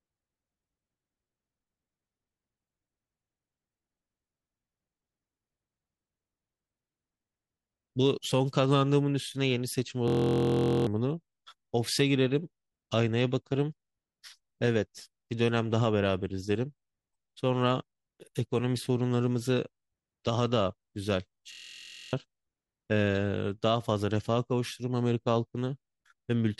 Bu son kazandığımın üstüne yeni seçim bunu. Ofise girerim, aynaya bakarım. Evet, bir dönem daha beraberiz derim. Sonra ekonomi sorunlarımızı daha da güzel çözer. Ee, daha fazla refaha kavuşturur Amerika halkını ve mülteci